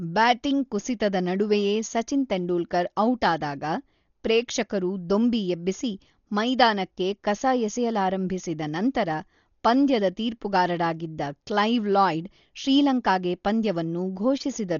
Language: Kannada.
ಬ್ಯಾಟಿಂಗ್ ಕುಸಿತದ ನಡುವೆಯೇ ಸಚಿನ್ ತೆಂಡೂಲ್ಕರ್ ಔಟ್‌ ಆದಾಗ, ಪ್ರೇಕ್ಷಕರು ದೊಂಬಿ ಎಬ್ಬಿಸಿ, ಮೈದಾನಕ್ಕೆ ಕಸ ಎಸೆಯಲಾರಂಭಿಸಿದ ನಂತರ ಪಂದ್ಯದ ತೀರ್ಪುಗಾರರಾಗಿದ್ದ ಕ್ಲೈವ್ ಲಾಯ್ಡ್, ಶ್ರೀಲಂಕಾಗೆ ಪಂದ್ಯವನ್ನು ಘೋಷಿಸಿದರು.